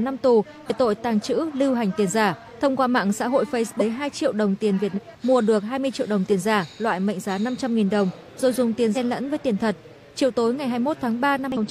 năm tù về tội tàng trữ lưu hành tiền giả. Thông qua mạng xã hội Facebook, lấy 2 triệu đồng tiền Việt mua được hai mươi triệu đồng tiền giả loại mệnh giá năm trăm linh đồng rồi dùng tiền xen lẫn với tiền thật Chiều tối ngày hai mươi một tháng ba năm